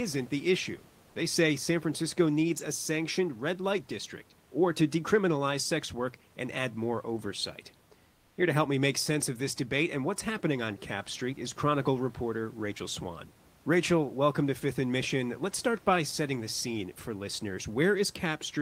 isn't the issue. They say San Francisco needs a sanctioned red light district or to decriminalize sex work and add more oversight. Here to help me make sense of this debate and what's happening on Capp Street is Chronicle reporter Rachel Swan. Rachel, welcome to Fifth and Mission. Let's start by setting the scene for listeners. Where is Capp Street